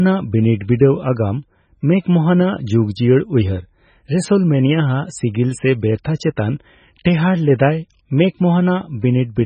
ᱟᱜ ᱵᱤᱱᱤᱰᱼᱵᱤᱰᱟᱹᱣ ᱟᱜᱟᱢ ᱢᱮᱠᱢᱳᱦᱚᱱ ᱟᱜ ᱡᱩᱜᱽᱡᱤᱭᱟᱹᱲ ᱩᱭᱦᱟᱹᱨ ᱨᱮᱥᱚᱞᱢᱮᱱᱤᱭᱟ ᱟᱜ ᱥᱤᱜᱤᱞ ᱥᱮ ᱵᱮᱨᱛᱷᱟ ᱪᱮᱛᱟᱱ ᱴᱮᱸᱦᱟᱰ ᱞᱮᱫᱟᱭ ᱢᱮᱠᱢᱳᱦᱚᱱᱟᱜ ᱵᱤᱱᱤᱰᱼᱵᱤᱰᱟᱹᱣ